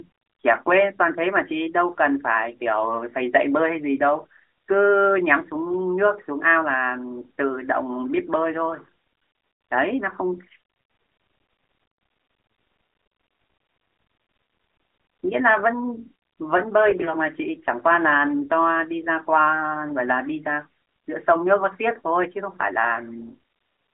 trẻ quê toàn thế mà chị đâu cần phải kiểu thầy dạy bơi hay gì đâu cứ nhắm xuống nước xuống ao là tự động biết bơi thôi đấy nó không nghĩa là vẫn vẫn bơi được mà chị chẳng qua là do đi ra qua gọi là đi ra giữa sông nước có xiết thôi chứ không phải là